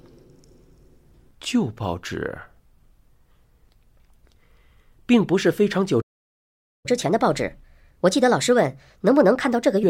旧报纸，并不是非常久之前的报纸。我记得老师问能不能看到这个月